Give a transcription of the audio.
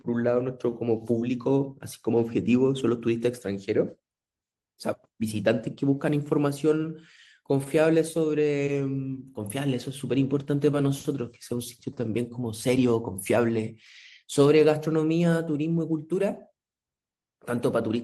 por un lado, nuestro como público, así como objetivo, son los turistas extranjeros, o sea, visitantes que buscan información confiable sobre... mm, Confiable, eso es súper importante para nosotros, que sea un sitio también como serio, confiable, sobre gastronomía, turismo y cultura tanto para turistas